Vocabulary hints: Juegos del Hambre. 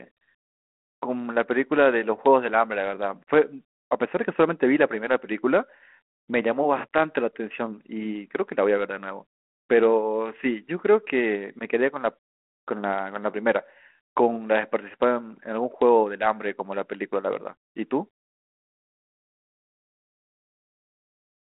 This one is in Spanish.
con la película de los Juegos del Hambre, la verdad. Fue, a pesar de que solamente vi la primera película, me llamó bastante la atención y creo que la voy a ver de nuevo. Pero sí, yo creo que me quedaría con la, con la, con la primera, con la de participar en, en algún juego del hambre como la película, la verdad. ¿Y tú?